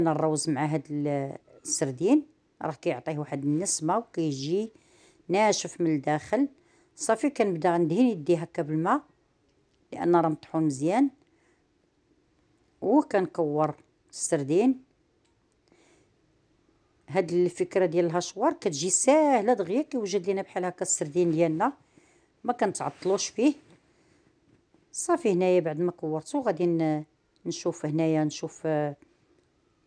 لينا الروز مع هاد السردين راه كيعطيه واحد النسمه وكيجي ناشف من الداخل صافي كنبدا ندهن يدي هكا بالماء لان راه مطحون مزيان وكنكور السردين هاد الفكره ديال الهشوار كتجي ساهله دغيا كيوجد لينا بحال هكا السردين ديالنا ما كنتعطلوش فيه صافي هنايا بعد ما كورتو غادي نشوف هنايا نشوف آه،